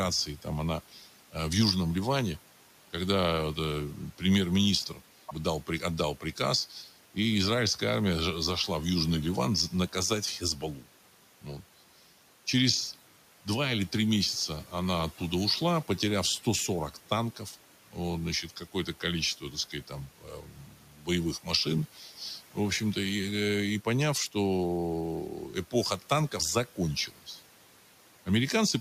операции, там она э, в Южном Ливане, когда э, премьер-министр дал, отдал приказ, и израильская армия зашла в Южный Ливан наказать Хезбалу. Вот. Через два или три месяца она оттуда ушла, потеряв 140 танков, вот, значит, какое-то количество, так сказать, там, э, боевых машин. В общем-то, и, э, и поняв, что эпоха танков закончилась. Американцы